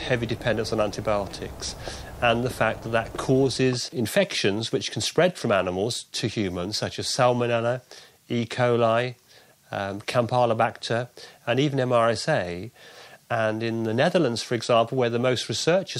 heavy dependence on antibiotics and the fact that that causes infections which can spread from animals to humans, such as salmonella, E. coli, um, Campylobacter, and even MRSA and in the Netherlands, for example, where the most research has